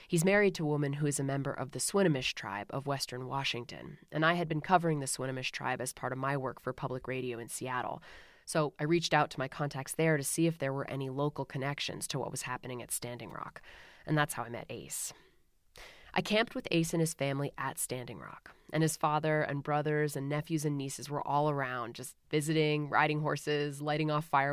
He's married to a woman who is a member of the Swinomish tribe of Western Washington, and I had been covering the Swinomish tribe as part of my work for public radio in Seattle. So I reached out to my contacts there to see if there were any local connections to what was happening at Standing Rock, and that's how I met Ace. I camped with Ace and his family at Standing Rock, and his father and brothers and nephews and nieces were all around, just visiting, riding horses, lighting off